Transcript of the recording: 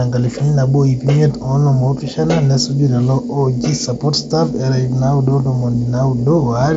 enkalifu nabo ip imiet onom oopishana nesuju lelo ooji support staff era ip naaudo ontomoni naaudo oare